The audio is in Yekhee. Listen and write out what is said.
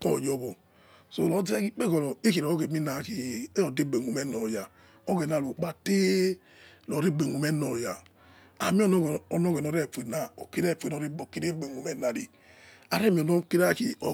oimomo loze ekpeghoro oidegbe khume oya oghena qukpa tey loregbe khume loyal omo loghena efuena olefue okim egbe khume lari aire moi lokeri